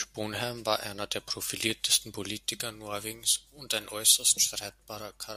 Sponheim war einer der profiliertesten Politiker Norwegens und ein äußerst streitbarer